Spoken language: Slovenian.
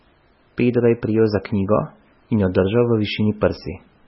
Pedro je prijel za knjigo in jo držal v višini prsi.